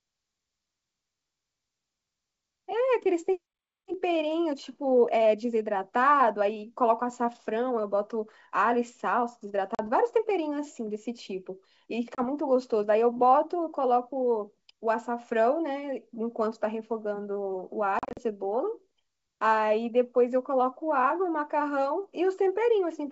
É aqueles tem- temperinhos, tipo, é, desidratado. Aí coloco açafrão, eu boto alho e salsa desidratado. Vários temperinhos assim, desse tipo. E fica muito gostoso. Aí eu boto, coloco o açafrão, né? Enquanto tá refogando o alho, e a cebola. Aí depois eu coloco água, o macarrão e os temperinhos assim